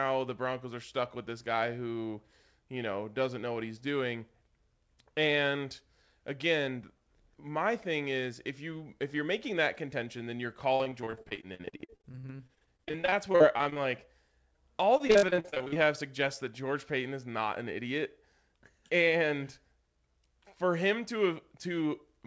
the Broncos are stuck with this guy who, you know, doesn't know what he's doing. And again, my thing is if you if you're making that contention, then you're calling George Paton an idiot, mm-hmm. and that's where I'm like all the evidence that we have suggests that George Paton is not an idiot, and for him to to